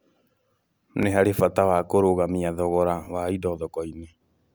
Nĩ harĩ bata wa kũrũgamia thogora wa indo thoko-inĩ.